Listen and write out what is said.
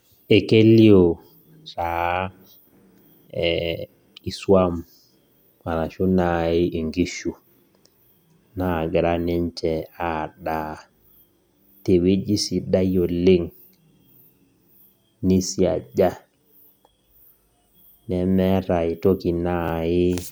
Ekelio taa iswam ashuu naaji inkishu naagira ninye aadaa tewueji sidai oleng neisiaja nemeta entoki